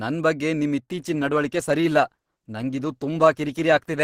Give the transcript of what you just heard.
ನನ್ ಬಗ್ಗೆ ನಿಮ್ ಇತ್ತೀಚಿನ್ ನಡವಳಿಕೆ ಸರಿ ಇಲ್ಲ. ನಂಗಿದು ತುಂಬಾ ಕಿರಿಕಿರಿ ಆಗ್ತಿದೆ.